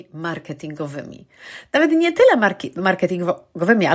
marketingowymi? Nawet nie tyle marketingowymi, ale